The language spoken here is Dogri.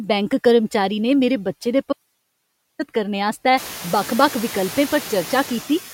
बैंक कर्मचारी ने मेरे बच्चे दे सुरक्षत करने आस्तै बक्ख बक्ख विकल्पें पर चर्चा कीती